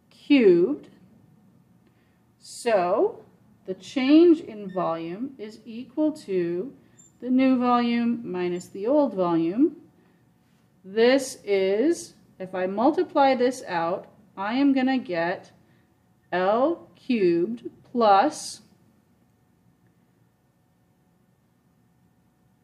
cubed. So the change in volume is equal to the new volume minus the old volume. This is, if I multiply this out, I am going to get L cubed plus.